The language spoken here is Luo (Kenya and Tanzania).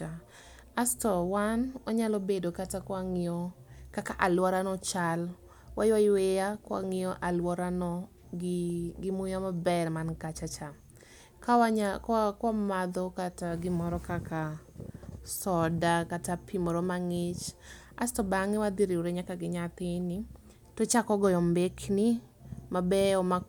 Asto wan, onyalo bedo kata kwang'io kaka aluorano chal. Waywa yweya kwang'io aluorano gi muya maber mankachacha. Kawanya kwa kwamadho kata gimoro kaka soda kata pii moro mang'ich, asto bang'e wadhiriwre nyaka gi nyathini tochako goyo mbekni mabeyo